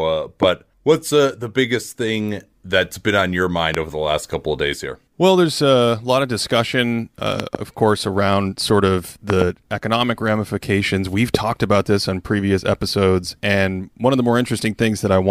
uh, but what's uh, the biggest thing that's been on your mind over the last couple of days here? Well, there's a lot of discussion, uh, of course, around sort of the economic ramifications. We've talked about this on previous episodes. And one of the more interesting things that I